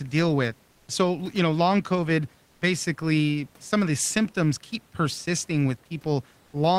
deal with. So, you know, long COVID, basically, some of the symptoms keep persisting with people long